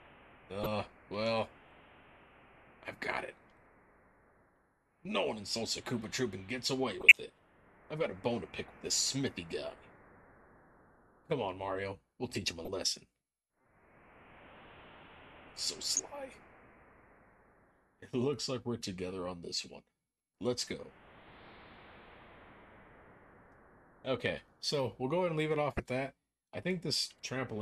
Uh, well, I've got it. No one insults a Koopa Troop and gets away with it. I've got a bone to pick with this Smithy guy. Come on, Mario. We'll teach him a lesson. So sly. It looks like we're together on this one. Let's go. Okay, so we'll go ahead and leave it off at that. I think this trampoline